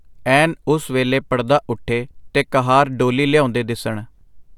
ਐਨ ਉਸ ਵੇਲੇ ਪੜਦਾ ਉਠੇ, ਤੇ ਕਹਾਰ ਡੋਲੀ ਲਿਆਉਂਦੇ ਦਿੱਸਣ.